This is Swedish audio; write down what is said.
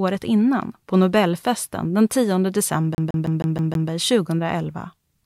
året innan på Nobelfesten den 10 december 2011.